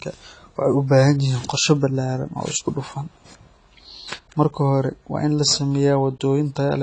waxay u baahan yihiin qorshe ballaaran oo isku dhafan. Marka hore, waa in la sameeyaa waddooyin tayo